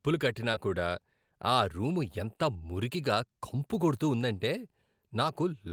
డబ్బులు కట్టినా కూడా, ఆ రూమ్ ఎంత మురికిగా, కంపు కొడుతూ ఉందంటే నాకు